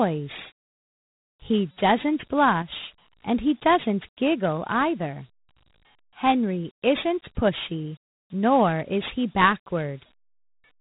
boys. He doesn't blush and he doesn't giggle either. Henry isn't pushy, nor is he backward.